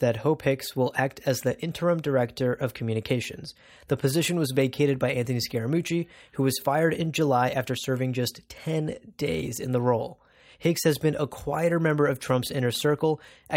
that Hope Hicks will act as the interim director of communications. The position was vacated by Anthony Scaramucci, who was fired in July after serving just 10 days in the role. Hicks has been a quieter member of Trump's inner circle,